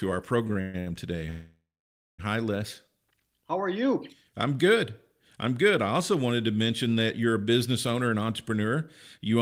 to our program today. Hi, Les. How are you? I'm good. I'm good. I also wanted to mention that you're a business owner and entrepreneur. You